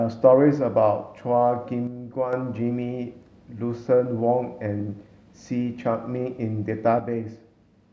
are stories about Chua Gim Guan Jimmy Lucien Wang and See Chak Mun in database